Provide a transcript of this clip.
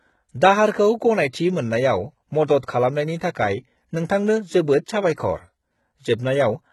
दाहारखौ गनायथि मोननायाव मदद खालामनायनि थाखाय नोंथांनो जोबोद साबायखर। जोबनायाव